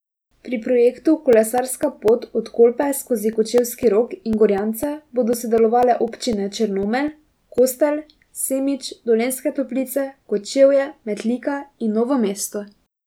Pri projektu Kolesarska pot od Kolpe skozi Kočevski rog in Gorjance bodo sodelovale občine Črnomelj, Kostel, Semič, Dolenjske Toplice, Kočevje, Metlika in Novo mesto.